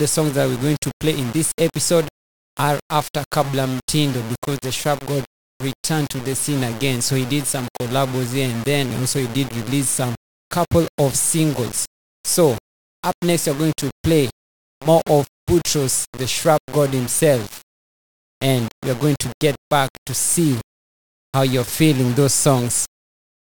songs that we're going to play in this episode are after Kabla Mtindo because the shrub god returned to the scene again. So, he did some collabos here and then. Also, he did release some couple of singles. So up next, you're going to play more of Butros, the Shrap god himself. And we are going to get back to see how you're feeling those songs